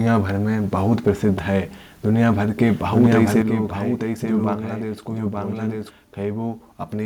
भर में बहुत प्रसिद्ध है। दुनिया भर के बहुत से लोग हैं जो बांग्लादेश के भोजन को खाना अपनी